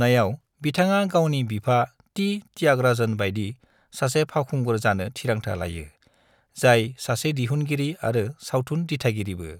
जोबनायाव बिथाङा गावनि बिफा टी. त्यागराजन बायदि सासे फावखुंगुर जानो थिरांथा लायो, जाय सासे दिहुनगिरि आरो सावथुन दिथागिरिबो।